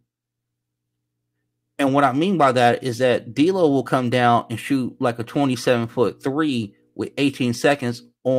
And what I mean by that is that D'Lo will come down and shoot like a 27 foot three with 18 seconds